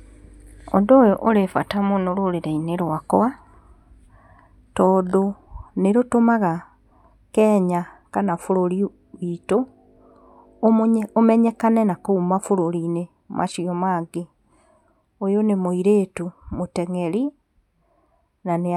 Ũndũ ũyũ ũrĩ bata mũno rũrĩrĩ-inĩ rwakwa tondũ ni rũtũmaga Kenya kana bũrũri witũ ũmenyekane nakũu mabũrũri-inĩ macio mangĩ. Ũyũ nĩ mũirĩtu mũteng'eri na nĩ